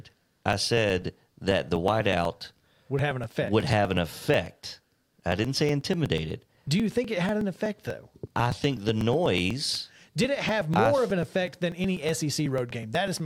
I said that the whiteout would have an effect. Would have an effect. I didn't say intimidated. Do you think it had an effect though? I think the noise did it have more I, of an effect than any SEC road game? That is my